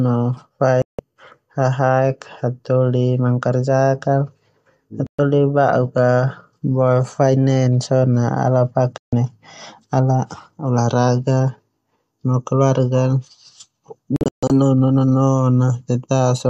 no fai hahaek. Hataholi ba'uk a boe fai nek so na ala paken neu olahraga no nanong te ta so